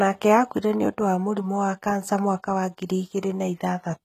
onake akuire niũndũ wa mũrimũ wa kansa mwaka wa ngiri igĩrĩ na ithathatũ.